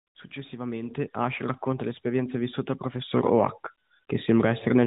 Successivamente Ash racconta l'esperienza vissuta al Professor Oak, che sembra esserne